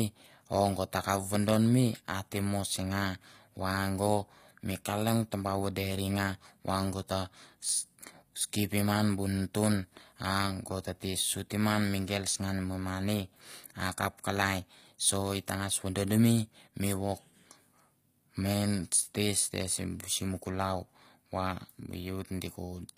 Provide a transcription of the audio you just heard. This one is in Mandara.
o go ta kap vodonme a te mo se nga va go mi ka leong taba voderinga va go ta skipim ngan bu tun a go tete sutim ngan mi girls ngan bu mani, akap kalai, so i tangas vododonme wokmeri stes simi kulau va mi youth di ko